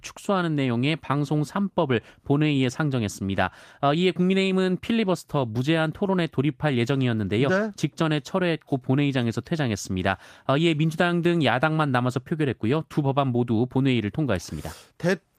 축소하는 내용의 방송 3법을 본회의에 상정했습니다. 어, 이에 국민의힘은 필리버스터 무제한 토론에 돌입할 예정이었는데요. 네. 직전에 철회했고 본회의장에서 퇴장했습니다. 어, 이에 민주당 등 야당만 남아서 표결했고 했고요. 두 법안 모두 본회의를 통과했습니다.